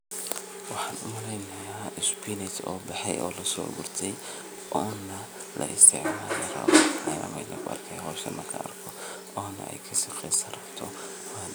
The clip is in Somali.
Waxan umaleynaya spinach oo baxey oo lasoogurtey oo na laisticmali rabo ayan meshan kuarkaya howshan markaan arko ona ey kasiqesarato